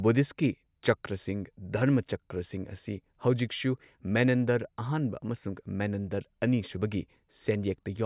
ꯕꯨꯙꯤꯁꯠꯀꯤ ꯆꯀ꯭ꯔꯁꯤꯡ ꯙꯔꯃꯆꯀ꯭ꯔꯁꯤꯡ ꯑꯁꯤ ꯍꯧꯖꯤꯛꯁꯨ ꯃꯦꯅꯟꯗꯔ ꯑꯍꯥꯟꯕ ꯑꯃꯁꯨꯡ ꯃꯦꯅꯟꯗꯔ ꯑꯅꯤ ꯁꯨꯕꯒꯤ ꯁꯦꯟꯌꯦꯛꯇ